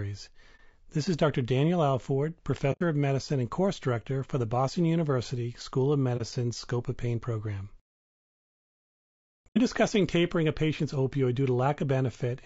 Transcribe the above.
This is Dr. Daniel Alford, Professor of Medicine and Course Director for the Boston University School of Medicine's Scope of Pain program. When discussing tapering a patient's opioid due to lack of benefit